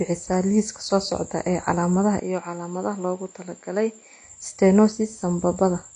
bixisaa liiska soo socda ee calaamadaha iyo calaamadaha loogu talagalay stenosis sambabada.